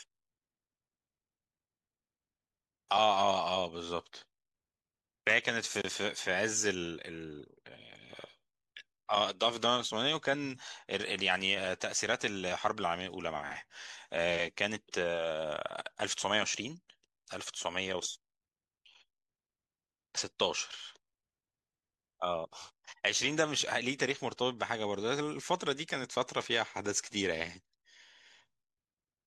اه اه, آه بالظبط فهي كانت في في, في عز ال... ال... آه، اه ضعف الدولة العثمانية وكان ال- ال- يعني آه، تأثيرات الحرب العالمية الأولى معاه آه، كانت آه، 1920 1916 اه 20 ده مش ليه تاريخ مرتبط بحاجة برضه الفترة دي كانت فترة فيها أحداث كتيرة يعني